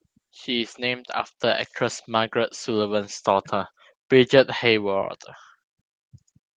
She is named after actress Margaret Sullavan's daughter Bridget Hayward.